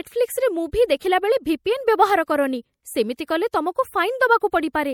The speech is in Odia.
ନେଟଫ୍ଲିକ୍ସରେ ମୁଭି ଦେଖିଲାବେଳେ ଭି.ପି.ଏନ୍. ବ୍ୟବହାର କରନି । ସେମିତି କଲେ ତମକୁ ଫାଇନ୍ ଦବାକୁ ପଡ଼ିପାରେ ।